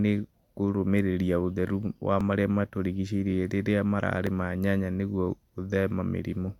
nĩ kũrũmbũiya ũtheru wa marĩa matũrigicĩirie rĩrĩa mararĩmĩra nyanya nĩguo gwĩtheme mĩrimũ.